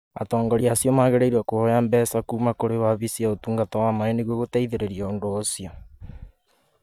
Atongoria acio magĩrĩirũo kũhoya mbeca kuuma kũrĩ wabici ya Ũtungata wa Maaĩ nĩguo gũteithĩrĩria ũndũ ũcio.